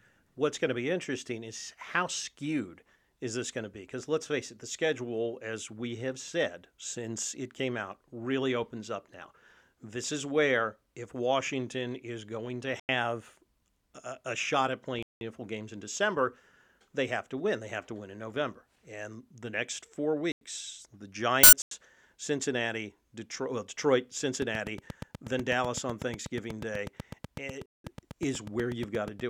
What's going to be interesting is how skewed is this going to be? Because let's face it, the schedule, as we have said since it came out, really opens up now. This is where, if Washington is going to have a, a shot at playing meaningful games in December, they have to win. They have to win in November. And the next four weeks, the Giants, Cincinnati, Detroit, well, Detroit, Cincinnati, then Dallas on Thanksgiving Day, eh, is where you've got to do